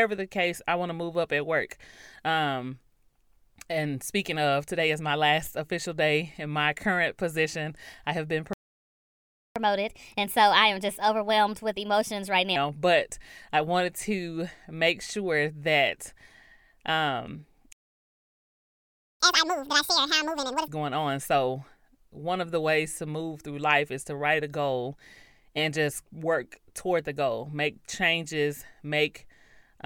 the case, I want to move up at work. Um, and speaking of, today is my last official day in my current position. I have been promoted, and so I am just overwhelmed with emotions right now. But I wanted to make sure that um, as I move, that I share how I'm moving and what is going on. So one of the ways to move through life is to write a goal and just work toward the goal. Make changes, make